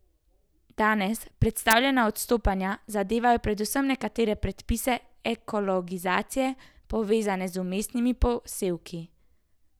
Danes predstavljena odstopanja zadevajo predvsem nekatere predpise ekologizacije, povezane z vmesnimi posevki.